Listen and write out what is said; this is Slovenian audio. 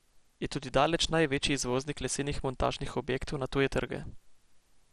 Je tudi daleč največji izvoznik lesenih montažnih objektov na tuje trge.